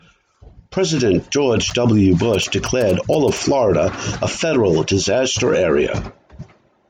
President George W. Bush declared all of Florida a federal disaster area.